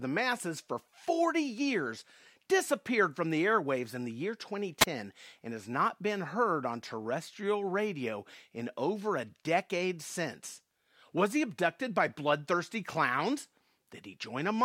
the masses for 40 years, disappeared from the airwaves in the year 2010 and has not been heard on terrestrial radio in over a decade since. Was he abducted by bloodthirsty clowns? Did he join a